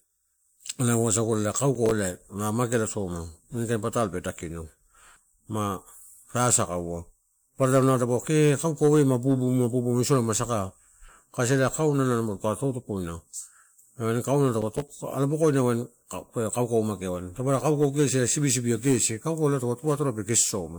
ela wasagula kaukau na mageala soma ini kain potalo pe dakino. Ma sasakaua paparataim dapaua ee kaukau eh ma bubu bubuma isola ma saka kasi kaunala kaunala muka pupikaina ela kauna taupe alo bokoina pe kaukau magea. Papara kaukau gesi ia sibisibi kaukau ela taupe tupa atoria ela pe gesi soma.